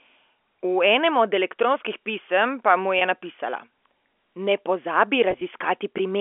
V enem od elektronskih pisem pa mu je napisala: "Ne pozabi raziskati primera,